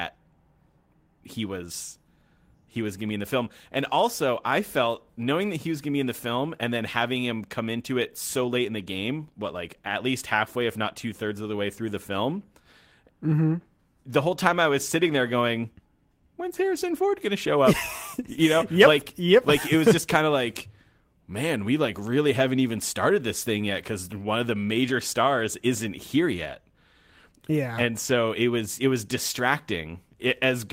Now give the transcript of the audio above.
he was he was going to be in the film. And also, I felt knowing that he was going to be in the film and then having him come into it so late in the game, what, like at least halfway, if not two thirds of the way through the film, mm-hmm. the whole time I was sitting there going, when's Harrison Ford going to show up? you know, yep, like, yep. like it was just kind of like, man, we like really haven't even started this thing yet because one of the major stars isn't here yet. Yeah. And so it was it was distracting. It, as